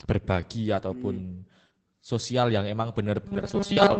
berbagi ataupun hmm sosial yang emang benar-benar sosial